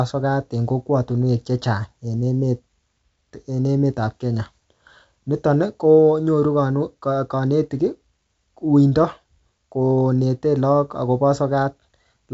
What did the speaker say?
sokat en kokwatunwek chechang en emet-en emt ap Kenya. Nitoni, konyoru kane-kanetik uindo konete lagok akobo sokat.